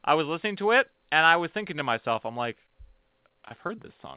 I was listening to it and I was thinking to myself, I'm like, I've heard this song